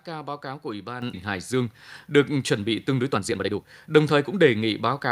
cao báo cáo của Ủy ban Hải Dương được chuẩn bị tương đối toàn diện và đầy đủ, đồng thời cũng đề nghị báo cáo